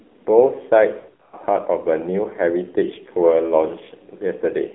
both sites are part of a new heritage tour launched yesterday